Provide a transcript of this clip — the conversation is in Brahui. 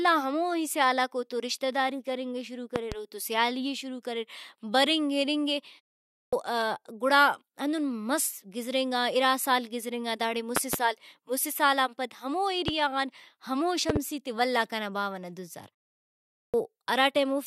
ہموہی سیالاک اوتو رشتہ داری کرنگے شروع کریر اوڑتو سیالی ئے شروع کریر۔ برنگ اِننگ اے گڑا ہندن مس گزرینگا اِرا سال گزرینگا داڑے مُسہ سال مسہ سالان پد ہمو ایریا غان ہمو شمسی تے ولدا کنا باوہ نا دُزار ہرا ٹائم اوفتے